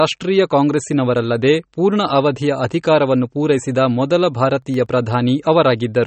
ರಾಷ್ಟ್ರೀಯ ಕಾಂಗ್ರೆಸ್ಸಿನವರಲ್ಲದೆ, ಪೂರ್ಣ ಅವಧಿಯ ಅಧಿಕಾರವನ್ನು ಪೂರೈಸಿದ ಮೊದಲ ಭಾರತೀಯ ಪ್ರಧಾನಿ ಅವರಾಗಿದ್ದರು.